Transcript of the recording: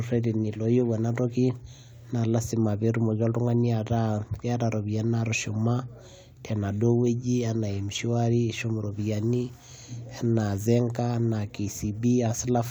aa reteni looyieu ena toki, naa lasima peeetuoki oltungani ataa keta iropiyiani naatushuma, tenaduoo wueji aana mshwari anaa zenka, anaa kcb anaa hustler